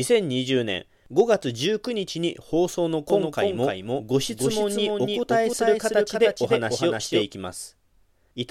2020年5月19日に放送の今回も、ご質問にお答えする形でお話をしていきます。い